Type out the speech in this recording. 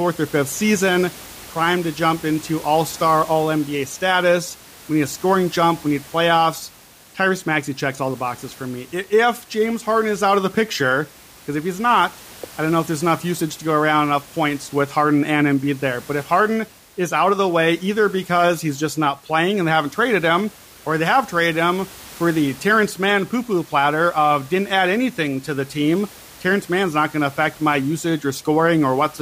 fourth or fifth season, primed to jump into all star, all NBA status. We need a scoring jump. We need playoffs. Tyrese Maxey checks all the boxes for me. If James Harden is out of the picture, because if he's not, I don't know if there's enough usage to go around, enough points with Harden and Embiid there. But if Harden is out of the way, either because he's just not playing and they haven't traded him, or they have traded him for the Terance Mann poo poo platter of didn't add anything to the team. Terance Mann's not going to affect my usage or scoring or what's